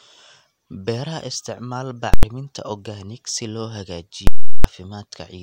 Beeraha Isticmaal bacriminta organic si loo hagaajiyo caafimaadka